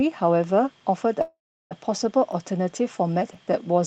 however offered a possible alternative format that wasn't